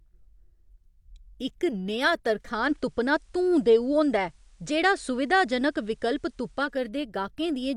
इक नेहा तरखान तुप्पना धूं देऊ होंदा ऐ जेह्ड़ा सुविधाजनक विकल्प तुप्पा करदे गाह्कें दियें